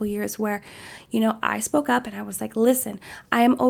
years where, you know, I spoke up and I was like, listen, I am